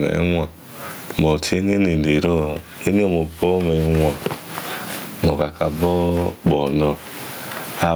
guor awa bhi